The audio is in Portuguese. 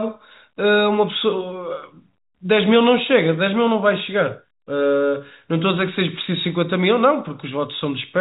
ah, uma pessoa. dez mil não chega, 10 mil não vai chegar. Ah, não estou a dizer que seja preciso 50 mil, não, porque os votos são